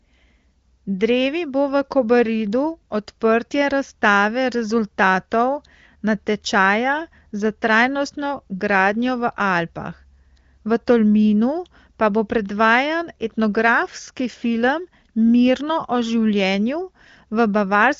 Drevi bo v Kobaridu odprtje razstave rezultatov natečaja za trajnostno gradnjo v Alpah, v Tolminu pa bo predvajan etnografski film Mirno o življenju v bavarskih